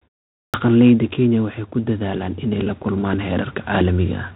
Dhaqanleyda Kenya waxay ku dadaalayaan inay la kulmaan heerarka caalamiga ah.